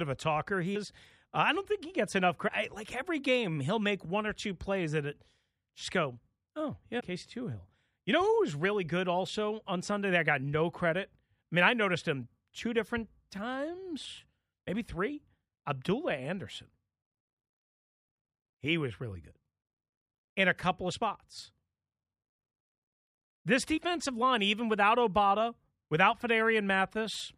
of a talker he is. Uh, I don't think he gets enough credit. Like every game, he'll make one or two plays that it just go, oh, yeah, Casey Toohill. You know who was really good also on Sunday that got no credit? I mean, I noticed him two different times, maybe three. Abdullah Anderson. He was really good in a couple of spots. This defensive line, even without Obada, without Phidarian Mathis,